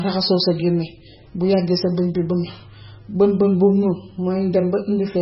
raxasoo sa gémmañ. Bu yàggee sa bëñ bi bënn. Bën-bën boobu noonu mooy dem ba indi